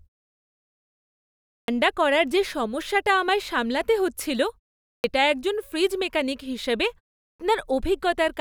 ঠাণ্ডা করার যে সমস্যাটা আমায় সামলাতে হচ্ছিল, সেটা একজন ফ্রিজ মেকানিক হিসাবে আপনার অভিজ্ঞতার